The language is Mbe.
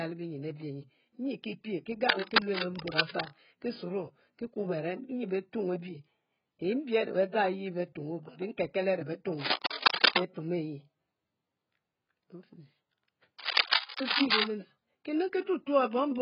piale binyin avie nye, nyi ke pie kigario ki luo lembo le afal ki suro ki kuo beren nyi betungo ebi, mbi a're bedzanyi betumo but enkelke ehe betunkuo betumoyi kinemem ki rum tuom abi mbuo